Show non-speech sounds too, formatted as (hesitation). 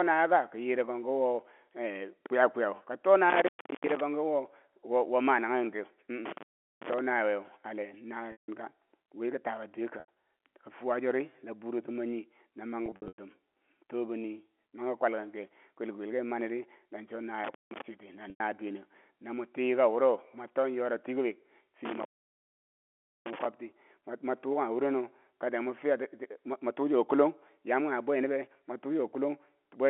nawe ka konyere konki wo kwiya kwiyau, koyire konki wo, wo managhentiyeu o o nawayeu ale, naweye kenka wike taka duwekka, ka fuwa chori barotum bo, nyi no- manki burotum to boni manki kwalkangke kwilikwilike mani ri la cho nawiye chwiti na naa duweneu. na mwi tii ka wuro mwito yora tikobek fini kwabti motu kanghe wuren no katen mwa fiyati (hesitation) mo tiu chuko kulong yam kanghe bwe nibwe tuu chuko kulong bwe